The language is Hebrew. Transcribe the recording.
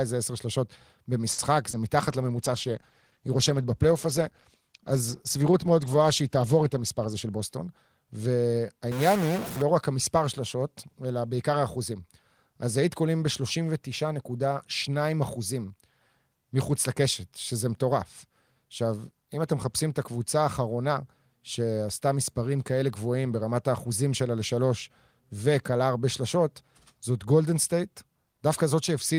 איזה 10 שלשות במשחק, זה מתחת לממוצע שהיא רושמת בפלייאוף הזה. אז סבירות מאוד גבוהה שהיא תעבור את המספר הזה של בוסטון. והעניין הוא לא רק המספר שלשות, אלא בעיקר האחוזים. אז היית קולים ב-39.2 אחוזים. מחוץ לקשת, שזה מטורף. עכשיו, אם אתם מחפשים את הקבוצה האחרונה שעשתה מספרים כאלה גבוהים ברמת האחוזים שלה לשלוש וכלה הרבה שלשות, זאת גולדן סטייט, דווקא זאת שהפסידה